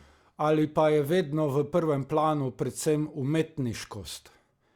Ali pa je vedno v prvem planu predvsem umetniškost?